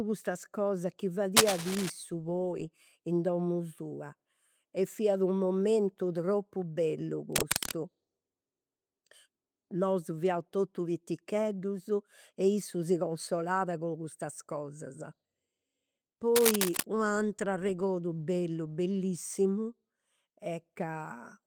custas cosas ca fadiat issu poi, in domu sua. E fiat u' momentu tropu bellu custu. Nosu fiaus totus piticheddus e issu si consolat cun custas cosas. Poi u'ateru arregodu bellu, bellissimu, est ca